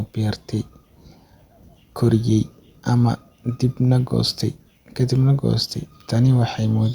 beertay, koriyey, ama ka dibna goostay. Tani waxay